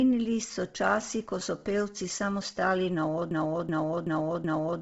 Minili so časi, ko so pevci samo stali na odru